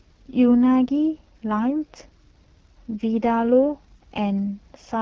Unagi Lamb Vindaloo and